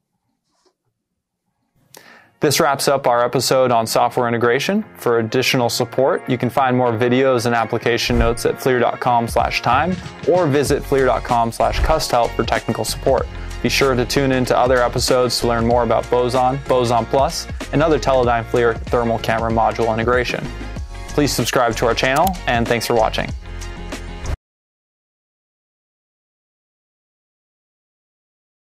This wraps up our episode on software integration. For additional support, you can find more videos and application notes at FLIR.com/time or visit FLIR.com/custhelp for technical support. Be sure to tune in to other episodes to learn more about Boson, Boson Plus, and other Teledyne FLIR thermal camera module integration. Please subscribe to our channel, and thanks for watching.